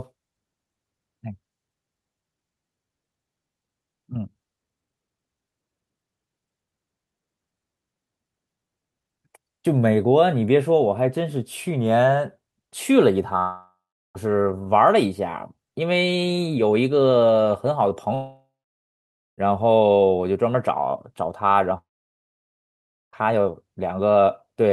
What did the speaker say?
哎嗯，就美国，你别说，我还真是去年去了一趟，是玩儿了一下，因为有一个很好的朋然后我就专门找找他，然他又两个，对，